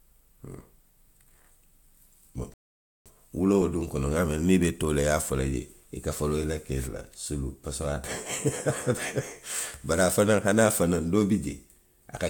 huŋ; wuloo duŋ kono niŋ i be tooleeyaa fo la jee, i ka foloo i la kee le la, suluu parisiko bari a fanaŋ ka naafa le, doo bi jee a ka